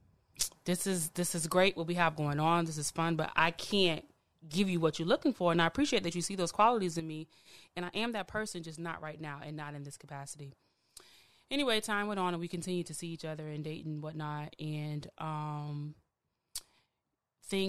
this is this is great what we have going on. This is fun, but I can't give you what you're looking for. And I appreciate that you see those qualities in me. And I am that person, just not right now and not in this capacity. Anyway, time went on and we continued to see each other and date and whatnot. And um, things